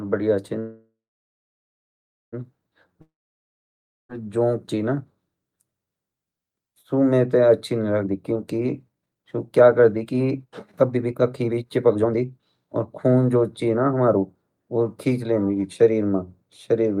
बढ़िया चे जोंक चे ना सू मैं ते अच्छी नी लगदी क्युकी सू क्या करदी की कभी भी कखी भी चिपक जांदी और खून जो ची ना हमारु वो खींच लेंदी शरीर